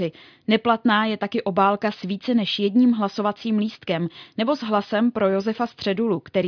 Neplatná je taky obálka s více než jedním hlasovacím lístkem nebo s hlasem pro Josefa Středulu, který